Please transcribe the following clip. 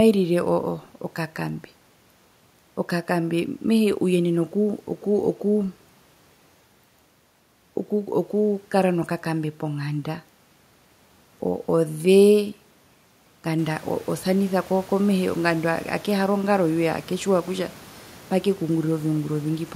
mairire okakambe okakambe mehee uyenena oku oku oku okukara nokakambe ponganda ozee nganda osanisa ko ko mehee nganda akehara ongaroyoye okatjiwa kutja makekungurire oviungura ovingi